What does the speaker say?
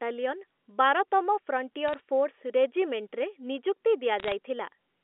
Battalion, ବାରତମ frontier force ରେଜିମେଣ୍ଟରେ ନିଯୁକ୍ତି ଦିଆଯାଇଥିଲା ।